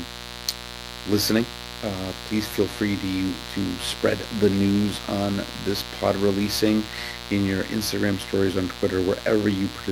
listening. Uh, please feel free to to spread the news on this pod releasing in your Instagram stories, on Twitter, wherever you